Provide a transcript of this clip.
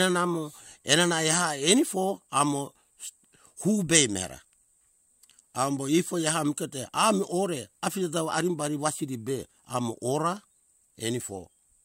enanamo enana ehai enifo amo uhube mera ambo ifoi amta te am ore afije ta arimbari wasiri be amo ora enifo